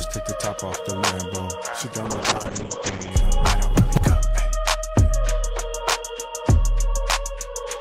just took the top off the Lambo. She gonna ride anything.